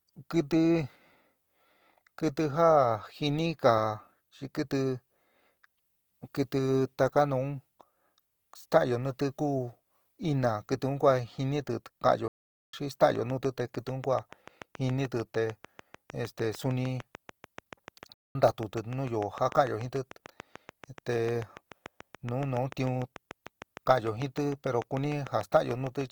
Kiti kiti ja jiniga xi kiti kiti taka nu stanyo nuti ku ina, kiti un jiniti te kaanyo stanyoo nuuti te kiti un ku a jiniti te este suni jaantatuti nuyoo ja kaanyo jinti te nu nuu tiun kaanyo jinti pero kunija stanyo nuti